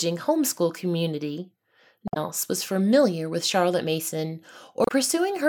homeschool community, else was familiar with Charlotte Mason or pursuing her